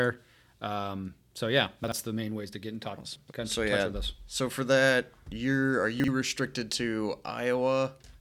Um, so yeah, that's the main ways to get in touch, awesome. Kind so, touch yeah. with us. So for that, you're are you restricted to Iowa,